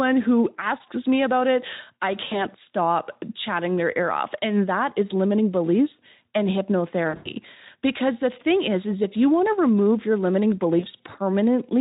who asks me about it, I can't stop chatting their ear off. And that is limiting beliefs and hypnotherapy. Because the thing is, is if you want to remove your limiting beliefs permanently